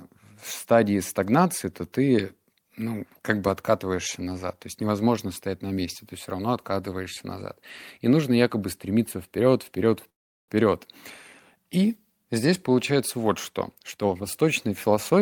в стадии стагнации, то ты ну, как бы откатываешься назад. То есть невозможно стоять на месте, ты все равно откатываешься назад. И нужно якобы стремиться вперед, вперед, вперед. И здесь получается вот что, что восточная философия,